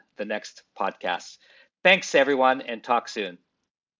the next podcast. Thanks, everyone, and talk soon.